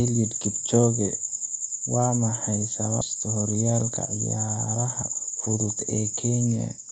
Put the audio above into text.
Eliud Kipchoge: Waa maxay sababta haysto horyaalka ciyaaraha fudud ee Kenya